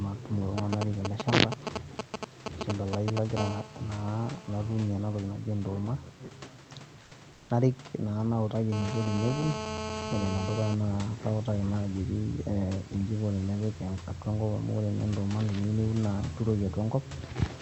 atudum iltunganak narik ele shampa lai lagira naa, natuunie enatoki naji enduma, narik naa nawutaki eniko teneun. Wore enedukuyia naa kautaki naa ajoki eeh iji iko tenepiki atua enkop amu wore naa ndooma teneuni naa ituroki atua enkop,